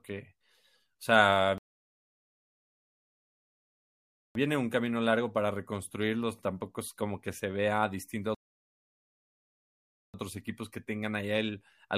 que o sea, viene un camino largo para reconstruirlos. Tampoco es como que se vea distinto a otros equipos que tengan ahí